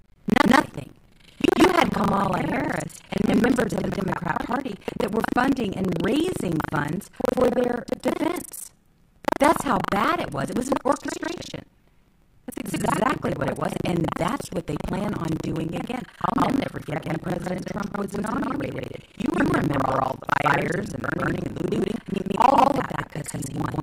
Nothing. You had Kamala Harris and members of the Democrat Party that were funding and raising funds for their defense. That's how bad it was. It was an orchestration. That's exactly what it was. And that's what they plan on doing again. I'll never forget when President Trump was inaugurated. You remember all the fires and the burning and the looting. I mean, all of that because he won.